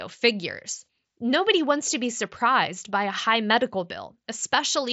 figures, nobody wants to be surprised by a high medical bill, especially